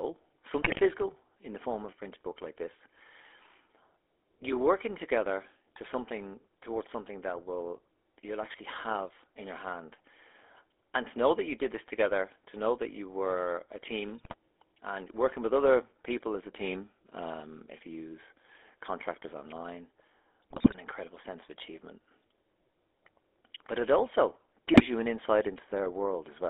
goal, something physical, in the form of a printed book like this, you're working together to something towards something that will you'll actually have in your hand. And to know that you did this together, to know that you were a team and working with other people as a team, um, if you use contractors online, what an incredible sense of achievement. But it also gives you an insight into their world as